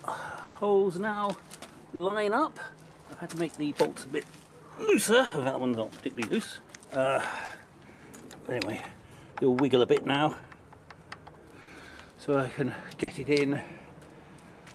holes now line up. I've had to make the bolts a bit looser. That one's not particularly loose. Uh, anyway, you'll wiggle a bit now so I can get it in